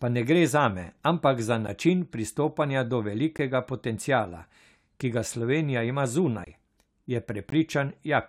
Pa ne gre zame, ampak za način pristopanja do velikega potenciala, ki ga Slovenija ima zunaj, je prepričan